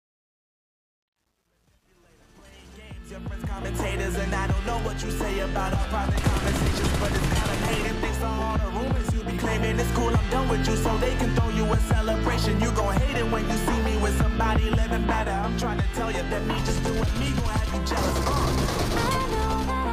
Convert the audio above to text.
yet I was right by your side. You manipulator, playing games, your friends commentators, and I don't know what you say about our private conversations, but it's kind of hating things are all the rumors you be claiming. It's cool, I'm done with you, so they can throw you a celebration. You gon' hate it when